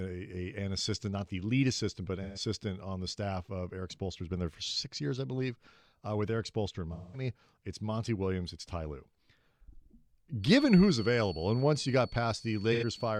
a, a, an assistant, not the lead assistant, but an assistant on the staff of Erik Spoelstra. Has been there for six years, I believe, uh, with Erik Spoelstra in It's Monty Williams. It's Ty Lue. Given who's available, and once you got past the Lakers fire